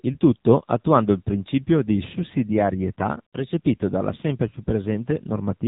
Il tutto attuando il principio di sussidiarietà recepito dalla sempre più presente normativa